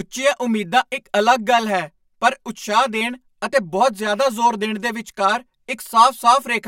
ਉੱਚੀਆਂ ਉਮੀਦਾਂ ਇੱਕ ਅਲੱਗ ਗੱਲ ਹੈ, ਪਰ ਉਤਸ਼ਾਹ ਦੇਣ ਅਤੇ ਬਹੁਤ ਜ਼ਿਆਦਾ ਜ਼ੋਰ ਦੇਣ ਦੇ ਵਿਚਕਾਰ ਇੱਕ ਸਾਫ਼ ਸਾਫ਼ ਰੇਖਾ